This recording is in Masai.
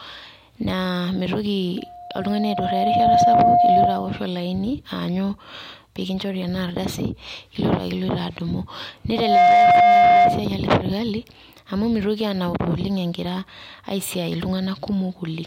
Na mitoki oltung'ani aiturraa erishata sapuk iloito awosh olaini aanyu pikinjori enardasi ,iloito ake iloito adumu. Niteleliaki sinye kulo aisiayiak le sirkali amu mitoki anauru oleng' egira aisiai iltung'anak kumok oleng'.